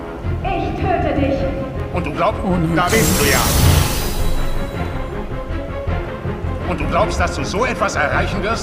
Ich töte dich. Und du glaubst, oh da bist du ja. Und du glaubst, dass du so etwas erreichen wirst?